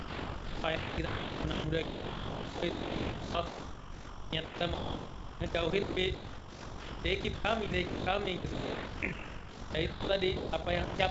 it's a final kita nggak bisa menang mudah gitu udah 12 poin tadi di first half niat kita mau ngejauhin tapi they keep coming they keep coming gitu ya ya itu tadi apa yang siapa